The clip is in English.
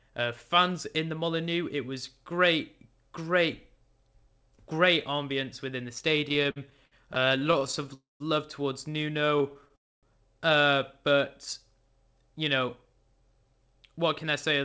uh, fans in the Molineux. It was great, great, great ambience within the stadium. Uh, lots of love towards Nuno, uh, but you know, what can I say